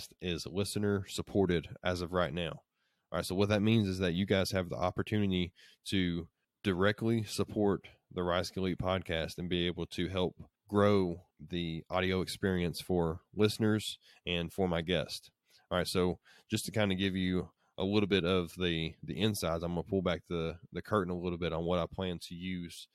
is listener supported as of right now. All right, so what that means is that you guys have the opportunity to directly support the Rise Kill Eat podcast and be able to help grow the audio experience for listeners and for my guest. All right, so just to kind of give you a little bit of the the insides, I'm gonna pull back the the curtain a little bit on what I plan to use